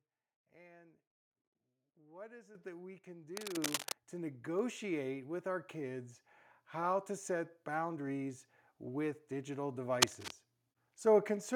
and what is it that we can do to negotiate with our kids how to set boundaries with digital devices? So, a